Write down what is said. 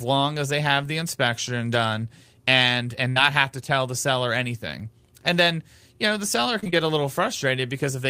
long as they have the inspection done and and not have to tell the seller anything. And then, you know, the seller can get a little frustrated because if they